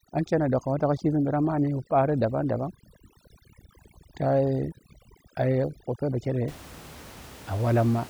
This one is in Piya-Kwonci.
an kyannan ɗo watu ka kizun bhirang manni dabandaba tai ai ku phebe kirei a wallam ma